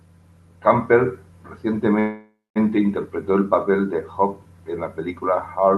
Campbell recientemente interpretó el papel de Hog en la película "Hall